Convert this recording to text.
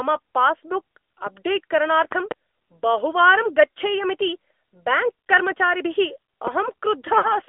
मम पास्बुक् अप्डेट्करणार्थं बहुवारं गच्छेयमिति ब्याङ्क्कर्मचारिभिः अहं क्रुद्धः अस्मि।